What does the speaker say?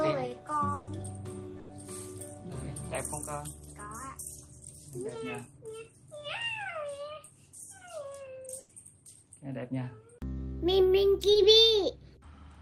với con đẹp không con có ạ đẹp nha đẹp nha Minh Minh TV